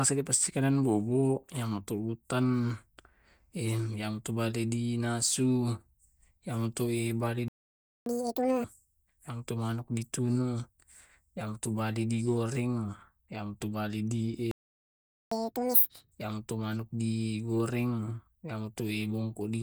kanengbubu iya metu buten iya metu bale dinasu, iya metu bale ditunu, yang to manuk ditunggu iya metu manu ditunu, iya metu bale digoreng, iya metu bale e ditumis. ya metu manu digoreng, iya metu bungku